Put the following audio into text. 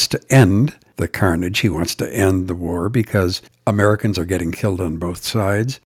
to end the carnage. He wants to end the war because Americans are getting killed on both sides.